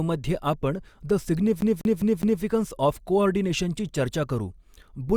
व्हिडिओमध्ये आपण the significance of कोऑर्डिनेशनची चर्चा करूः